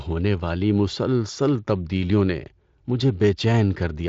ہونے والی مسلسل تبدیلیوں نے مجھے بے چین کر